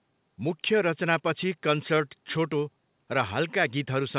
मुख्य रचनापछि कन्सर्ट छोटो र हल्का गीतहरूसँग